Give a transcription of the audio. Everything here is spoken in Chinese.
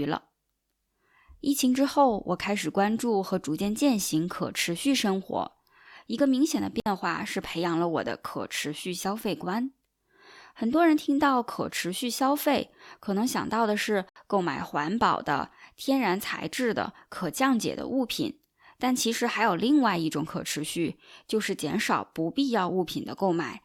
了。疫情之后，我开始关注和逐渐践行可持续生活。一个明显的变化是，培养了我的可持续消费观。很多人听到可持续消费，可能想到的是购买环保的、天然材质的、可降解的物品。但其实还有另外一种可持续，就是减少不必要物品的购买，